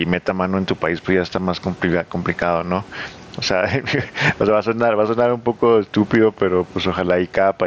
meta mano en tu país, pues ya está más complica- complicado, ¿no? O sea, o sea, va a sonar, va a sonar un poco estúpido, pero pues ojalá y cada